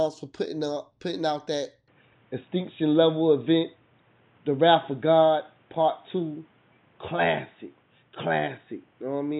for putting up putting out that extinction level event, The Wrath of God, part two. Classic classic. You know what I mean?